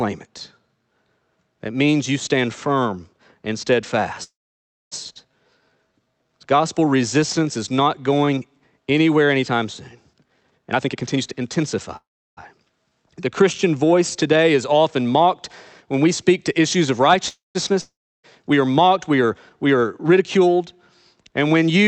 it. It means you stand firm and steadfast. Gospel resistance is not going anywhere anytime soon. And I think it continues to intensify. The Christian voice today is often mocked when we speak to issues of righteousness. We are mocked, we are, we are ridiculed. And when you